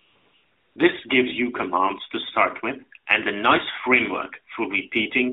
This gives you commands to start with and a nice framework for repeating